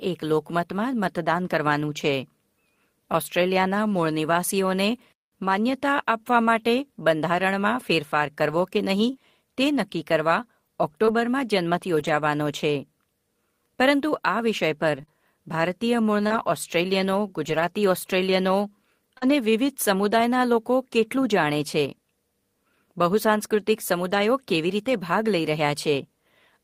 એક લોકમતમાં મતદાન કરવાનું છે ઓસ્ટ્રેલિયાના મૂળ નિવાસીઓને માન્યતા આપવા માટે બંધારણમાં ફેરફાર કરવો કે નહીં તે નક્કી કરવા ઓક્ટોબરમાં જનમત યોજાવાનો છે પરંતુ આ વિષય પર ભારતીય મૂળના ઓસ્ટ્રેલિયનો ગુજરાતી ઓસ્ટ્રેલિયનો અને વિવિધ સમુદાયના લોકો કેટલું જાણે છે બહુસાંસ્કૃતિક સમુદાયો કેવી રીતે ભાગ લઈ રહ્યા છે